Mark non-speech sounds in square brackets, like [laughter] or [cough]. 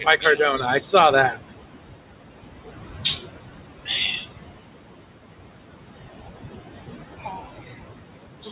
Mike Cardona, I saw that. [sighs] [sighs] oh. This